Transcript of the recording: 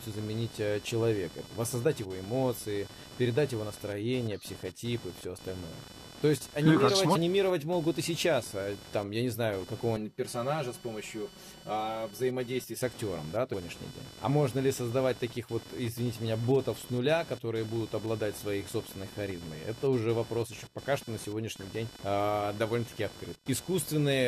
заменить э, человека, воссоздать его эмоции, передать его настроение, психотипы и все остальное. То есть ну анимировать, сможет... анимировать могут и сейчас, а, там, я не знаю, какого-нибудь персонажа с помощью а, взаимодействия с актером, да, то сегодняшний день. А можно ли создавать таких вот, извините меня, ботов с нуля, которые будут обладать своей собственной харизмой? Это уже вопрос еще пока что на сегодняшний день а, довольно-таки открыт. Искусственные